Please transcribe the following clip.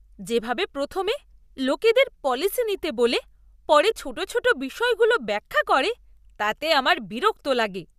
যেভাবে প্রথমে লোকেদের পলিসি নিতে বলে পরে ছোট ছোট বিষয়গুলো ব্যাখ্যা করে, তাতে আমার বিরক্ত লাগে।